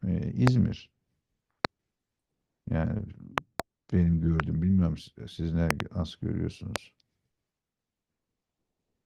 ee, İzmir. Yani benim gördüğüm bilmiyorum siz siz ne nasıl görüyorsunuz?